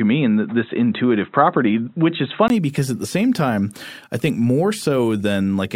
you mean, this intuitive property, which is funny because at the same time, I think more so than like